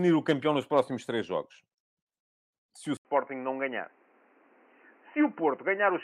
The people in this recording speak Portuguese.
definir o campeão nos próximos três jogos? Se o Sporting não ganhar. Se o Porto ganhar os